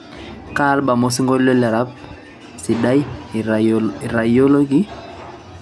kaa albam osinkolio le rap sidai eitayoki